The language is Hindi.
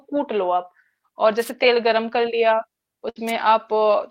कूट लो आप और जैसे तेल गरम कर लिया उसमें आप अ,